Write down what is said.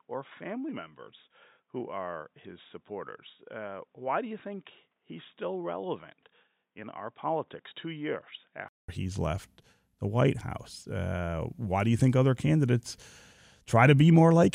or family members who are his supporters? Uh, why do you think he's still relevant in our politics two years after he's left the White House? Uh, why do you think other candidates? try to be more like